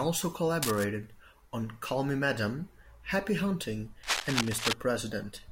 also collaborated on "Call Me Madam", "Happy Hunting" and "Mr. President".